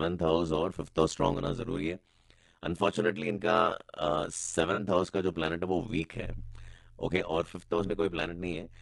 Seventh house और fifth house strong होना ज़रूरी है अनफॉर्चुनेटली इनका सेवन्थ uh, हाउस का जो प्लानट है वो वीक है ओके okay? और फिफ्थ हाउस में कोई प्लानट नहीं है